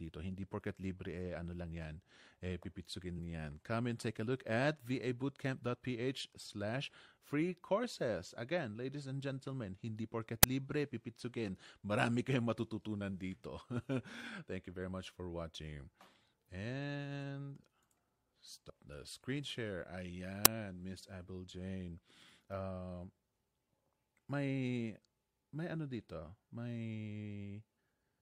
dito hindi porket libre eh ano lang yan eh pipitsugin lang yan come and take a look at vabootcamp.ph slash free courses again ladies and gentlemen hindi porket libre pipitsugin marami kayong matututunan dito thank you very much for watching And stop the screen share. Ayan, ah, Miss Apple Jane. Um, may, may ano dito? May,